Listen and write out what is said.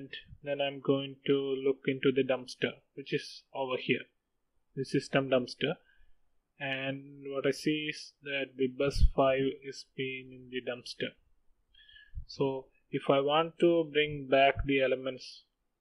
then I'm going to look into the dumpster which is over here the system dumpster and what I see is that the bus 5 is being in the dumpster so if I want to bring back the elements